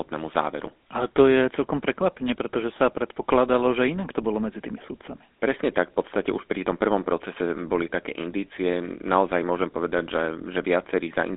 samotnému záveru. Ale to je celkom prekvapenie, pretože sa predpokladalo, že inak to bolo medzi tými sudcami. Presne tak, v podstate už pri tom prvom procese boli také indície. Naozaj môžem povedať, že, že viacerí